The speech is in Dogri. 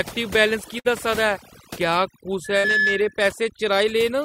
नैगटिव बैलेंस की दस्सा दा ऐ? क्या कुसै ने मेरे पैसे चुराई ले न?